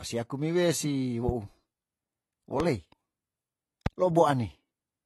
ohsia kumiwesi wou wolei lobo ani